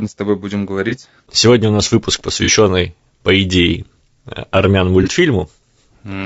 с тобой будем говорить? Сегодня у нас выпуск, посвященный, по идее, э, армян мультфильму.